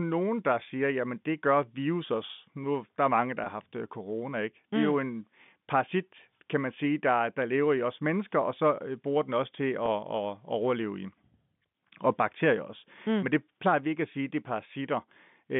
nogen, der siger, jamen det gør virus også. Nu der er mange, der har haft øh, corona, ikke? Mm. Det er mm. jo en parasit, kan man sige, der, der lever i os mennesker, og så øh, bruger den også til at, at, at overleve i og bakterier også. Mm. Men det plejer vi ikke at sige, det er parasitter.